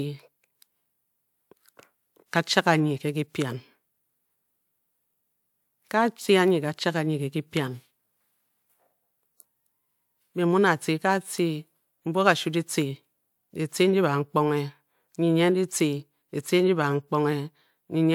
kachad ganyi ke gi pia ke atche anyi kachad ganyi ke gipian be bi mu ne atce ke atce, mbup kashu ditce, ditce n di bankpidnghe, nnyinyeng ditce, kitce ndi bank ponghe nnyi nyeng